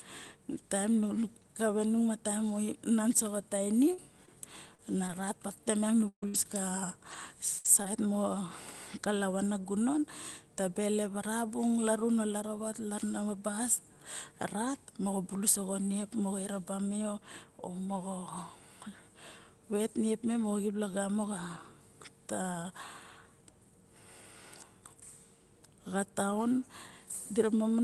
Taem nu kave nu ma taem mo van soxa tanim ana rat patete miang nu viisi ka saet moxo kalavan na gunon taba elep ara bung a ra larun a laravat o a lavava bas rat moxo bulus soxa niep moxo eraba me a moxo vet niep me mo xip lagamo xa xataun dirip momoong